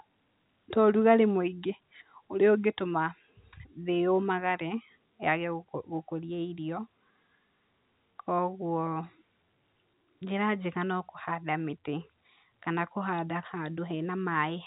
ta ũrugarĩ mũingĩ ũrĩa ũngĩtũma thĩ yũmagare yage gũkũria irio, koguo njĩra njega nokũhanda mĩtĩ kana kũhanda handũhena maaĩ,